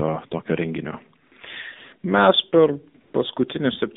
tokio renginio. Mes per paskutinius